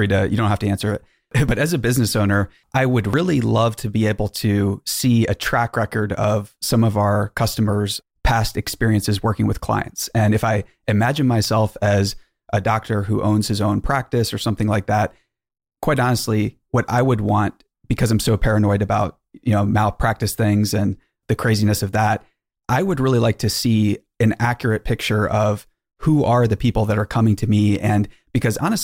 to you don't have to answer it. But as a business owner, I would really love to be able to see a track record of some of our customers' past experiences working with clients. And if I imagine myself as a doctor who owns his own practice or something like that, quite honestly, what I would want because I'm so paranoid about, you know, malpractice things and the craziness of that, I would really like to see an accurate picture of who are the people that are coming to me and because honestly,